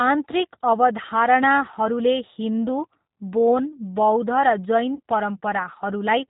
तान्त्रिक अवधारणाहरूले हिन्दु, बोन, बौद्ध र जैन परम्पराहरूलाई